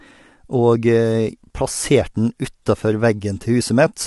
Og plasserte den utafor veggen til huset mitt.